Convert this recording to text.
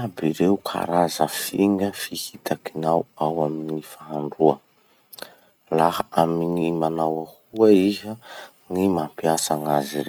iaby ireo karaza finga fihitakinao ao amy ny fahandroa? Laha amy gny manao ahoa iha ny mampiasa azy